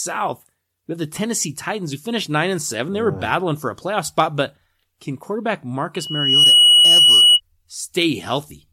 South. We have the Tennessee Titans who finished nine and seven. They were battling for a playoff spot, but can quarterback Marcus Mariota ever stay healthy?